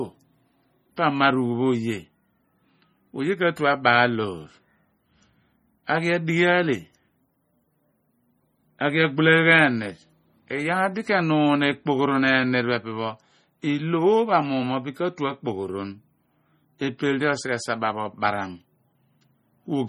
pa amarugl pho oye oye katue obaal loor ighi adighi ahle aghi agbula gogh ehni iyaar di kemuum ekpo ghorom enir pho epe i/lo oophon amuum mo bin ka/tue akpoghoom eper di osighe saba pho obaram ku